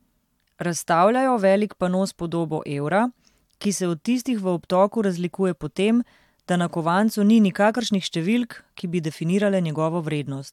Razstavljajo velik pano s podobo evra, ki se od tistih v obtoku razlikuje po tem, da na kovancu ni nikakršnih številk, ki bi definirale njegovo vrednost.